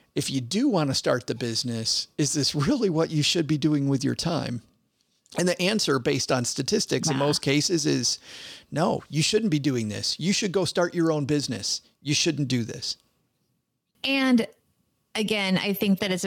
if you do want to start the business, is this really what you should be doing with your time? And the answer, based on statistics in most cases, is no, you shouldn't be doing this. You should go start your own business. You shouldn't do this. And again, I think that it's